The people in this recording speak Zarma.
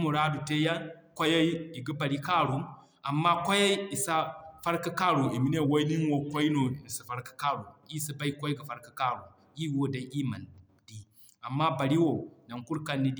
muraadu teeyaŋ, kwayey i ga Bari kaaru amma kwayey i si farka kaaru ima ne nin wo kway no ni si farka kaaru, ii si bay kway ga farka kaaru ii wo kay ii mana di. Amma Bari wo non kulu kaŋ ni di